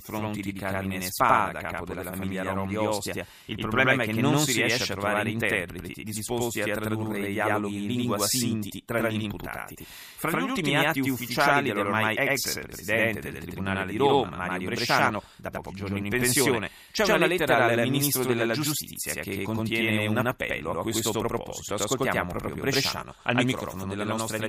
confronti di Carmine Spada, capo della famiglia Rom di Ostia. Il problema è che non si riesce a trovare interpreti disposti a tradurre i dialoghi in lingua sinti tra gli imputati. Fra gli ultimi atti ufficiali dell'ormai ex presidente del Tribunale di Roma, Mario Bresciano, da pochi giorni in pensione, c'è una lettera al ministro della Giustizia che contiene un appello appello a questo proposito. Ascoltiamo proprio Bresciano al microfono della nostra Rita